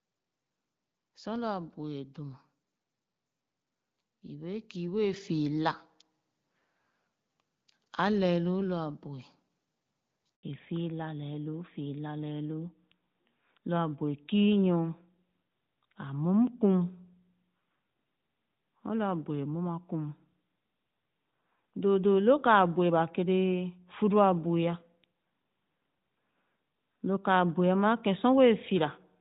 sor lo abuɛ̄ dum è béé kii wɛɛ a fii la a lɛɛ loo lo abuɛ‘ i fii la lɛɛloo fii lalɛɛloo lo abuɛ̄ kii nyo a mum kum sor lo abuɛ̄ a mum a kum doo doo lo ka abuɛ̄ ba kère furo abuɛ̄ lo ka abuɛ̄ sor wɛɛ fira.